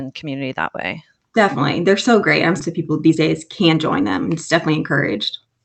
in community that way. Definitely. They're so great. I'm so so people these days can join them. It's definitely encouraged.